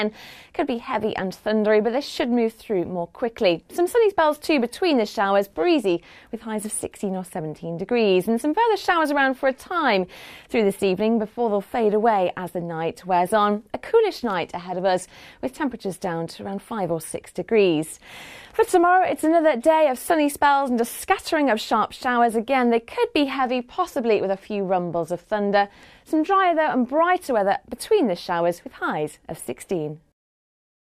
could be heavy and thundery, but they should move through more quickly. Some sunny spells, too, between the showers, breezy with highs of 16 or 17 degrees, and some further showers around for for a time through this evening before they'll fade away as the night wears on. A coolish night ahead of us with temperatures down to around 5 or 6 degrees. For tomorrow, it's another day of sunny spells and a scattering of sharp showers. Again, they could be heavy, possibly with a few rumbles of thunder. Some drier though and brighter weather between the showers with highs of 16.